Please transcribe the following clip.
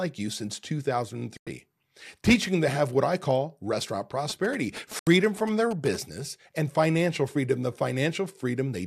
like you since 2003. Teaching them to have what I call restaurant prosperity, freedom from their business, and financial freedom, the financial freedom they